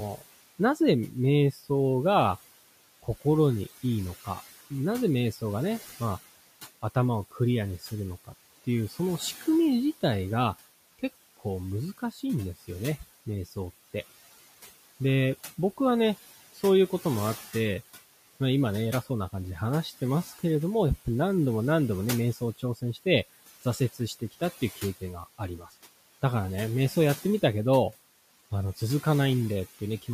の、なぜ瞑想が心にいいのかなぜ瞑想がね、まあ、頭をクリアにするのかっていうその仕組み自体が結構難しいんですよね瞑想って。で僕はねそういうこともあって、まあ、今ね偉そうな感じで話してますけれどもやっぱ何度も何度もね瞑想を挑戦して挫折してきたっていう経験があります。だからね瞑想やってみたけどあの続かないんだよっていうね気